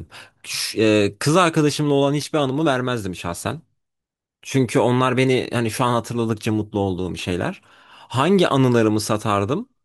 Ş- e, kız arkadaşımla olan hiçbir anımı vermezdim şahsen. Çünkü onlar beni hani şu an hatırladıkça mutlu olduğum şeyler. Hangi anılarımı satardım?